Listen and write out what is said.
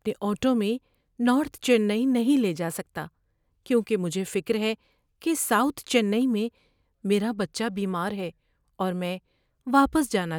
auto میں north Chennai نہیں لے جا سکتا کیونکہ مجھے فکر ہے کہ ساؤتھ چنئی میں میرا بچہ بیمار ہے اور میں واپس جانا